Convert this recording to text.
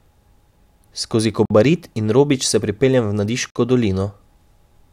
Skozi Kobarid in Robič se pripeljem v Nadiško dolino.